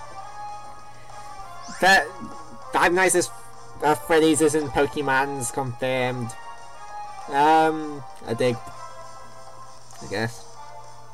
That Dionysus uh, Freddy's isn't Pokemon's confirmed. Um, I dig. I guess.